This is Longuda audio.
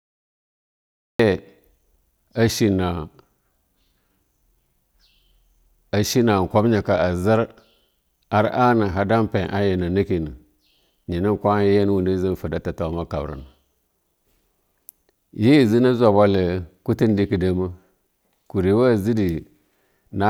je a shena en kumma ka, a jar ar ana ha dan pe'a yena nakeme yana hana wande jena fitofuma kab rana je hana da jwai bwaiya kutum dam kidiyda a jire na